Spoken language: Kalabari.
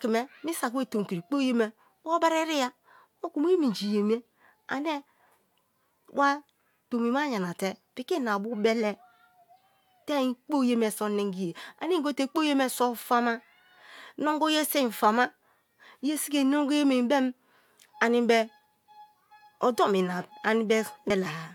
sakime, mi sakibe tomikiri ba bari eriya, moku mi minji ye me ane wa, tomima yanate piki i na bu beletein kpo ye me nengi ye ani i gote kpo ye fama, nongo ye so i fama, yeskiri ye nongo ye belara.